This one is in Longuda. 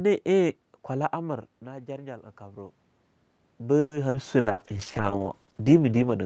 nane eing kwala'a mir na jar nyal nkabra bo hana suna eing shwahnigah demah-demah nah